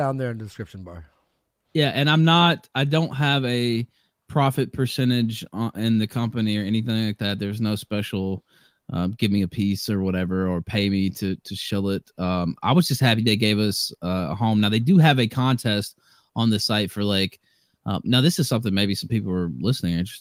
down there in the description bar. Yeah, and I'm not. I don't have a profit percentage in the company or anything like that. There's no special. Uh, give me a piece or whatever, or pay me to to shill it. Um, I was just happy they gave us uh, a home. Now they do have a contest on the site for like uh, now, this is something maybe some people are listening are interested